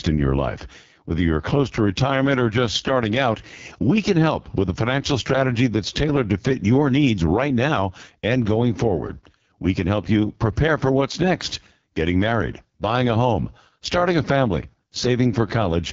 in your life. Whether you're close to retirement or just starting out, we can help with a financial strategy that's tailored to fit your needs right now and going forward. We can help you prepare for what's next getting married, buying a home, starting a family, saving for college,